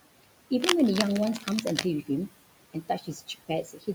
even when the young ones come and play with him and touch his cheek pads he